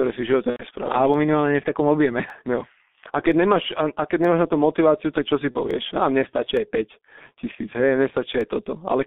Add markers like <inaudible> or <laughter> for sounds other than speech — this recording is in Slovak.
si v živote nespravil. Alebo minimálne nie v takom objeme. <laughs> Jo. A keď, nemáš, a, a keď nemáš na to motiváciu, tak čo si povieš? A mne stačí aj 5 tisíc, hej, mne stačí aj toto. Ale